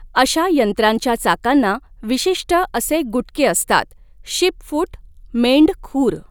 अशा यंत्रांच्या चाकांना विशिष्ट असे गुटके असतात शीपफुट मेंढखुर.